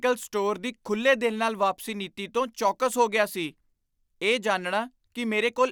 store ਦੀ ਖੁੱਲ੍ਹੇ ਦਿਲ ਨਾਲ ਵਾਪਸੀ ਨੀਤੀ ਤੋਂ ਚੌਕਸ ਹੋ ਗਿਆ ਸੀ, ਇਹ ਜਾਣਨਾ ਕਿ ਮੇਰੇ ਕੋਲ